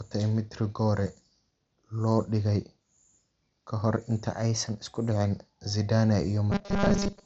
muuqatay mid rigoore loo dhigay ka hor inta aysan isku dhicin Zidane iyo Materazzi.